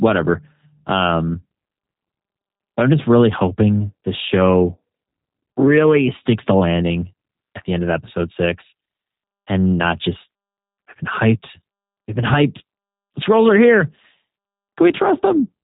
whatever. Um, but I'm just really hoping this show really sticks the landing at the end of episode six and not just, we've been hyped. We've been hyped. The Skrulls are here. Can we trust them?